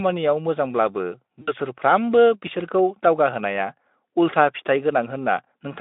खामानियाव मोजांब्लाबो बोसोरफ्रामबो बिसोरखौ दावगाहोनाया उलथा फिथाय गोनां होन्ना नोंथाङा